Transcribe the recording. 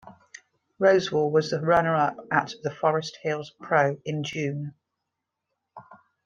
Rosewall was the runner-up at the Forest Hills Pro in June.